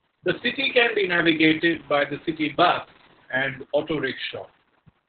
The city can be navigated by the city bus and auto rickshaw.